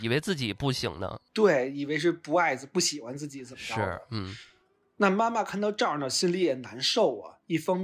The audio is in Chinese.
以为自己不行呢。对，以为是不爱、不喜欢自己怎么着？是，嗯。那妈妈看到这儿呢，心里也难受啊。一方